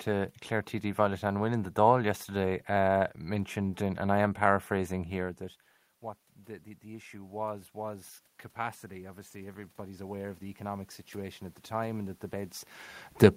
to Clare TD Violet-Anne Wynne in the Dáil yesterday, uh, mentioned, and, and I am paraphrasing here, that what the, the, the issue was was capacity. Obviously, everybody's aware of the economic situation at the time and that the beds that